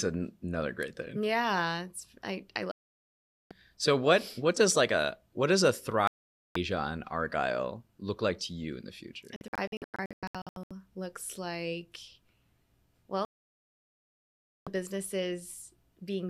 another great thing. Yeah, I I love So what what does like a what does a thriving Asia on Argyle look like to you in the future? A thriving Argyle looks like, well, businesses being